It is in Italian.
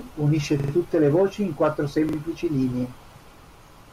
unisce tutte le voci in quattro semplici linee.